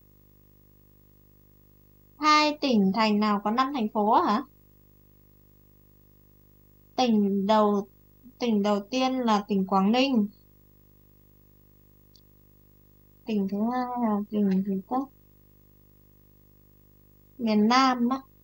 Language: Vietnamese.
Hai tỉnh thành nào có năm thành phố hả? Tỉnh đầu tỉnh đầu tiên là tỉnh Quảng Ninh, tỉnh thứ hai là tỉnh gì ta? Miền Nam á.